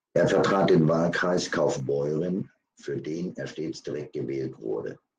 Er vertrat den Wahlkreis Kaufbeuren, für den er stets direkt gewählt wurde.